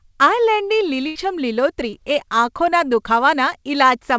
આયર્લેન્ડની લીલીછમ લીલોતરી એ આંખોના દુખાવાના ઈલાજ